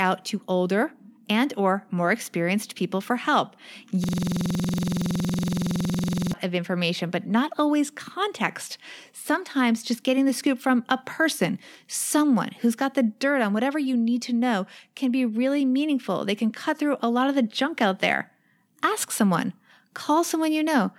out to older and or more experienced people for help. Yes, lot of information, but not always context. Sometimes just getting the scoop from a person, someone who's got the dirt on whatever you need to know can be really meaningful. They can cut through a lot of the junk out there. Ask someone, call someone you know.